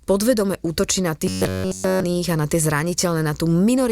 podvedome útočí na tých zraniteľných a na tie zraniteľné, na tú minoritu,